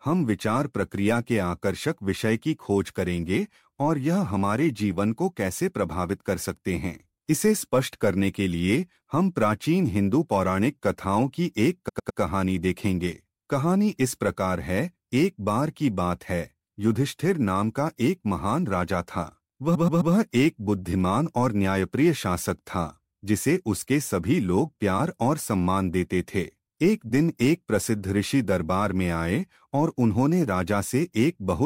हम विचार प्रक्रिया के आकर्षक विषय की खोज करेंगे और यह हमारे जीवन को कैसे प्रभावित कर सकते हैं इसे स्पष्ट करने के लिए हम प्राचीन हिंदू पौराणिक कथाओं की एक कहानी देखेंगे कहानी इस प्रकार है एक बार की बात है युधिष्ठिर नाम का एक महान राजा था वह एक बुद्धिमान और न्यायप्रिय शासक था जिसे उसके सभी लोग प्यार और सम्मान देते थे एक दिन एक प्रसिद्ध ऋषि दरबार में आए और उन्होंने राजा से एक बहुत